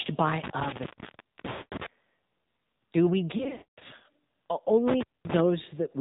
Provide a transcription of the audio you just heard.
by Do we give only those that